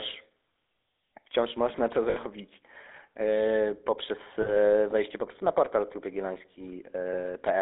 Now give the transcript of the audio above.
wciąż można to zrobić e, poprzez e, wejście po prostu na portal klubjagielloński.pl.